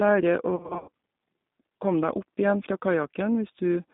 lærer å komme deg opp igjen fra kajakken hvis du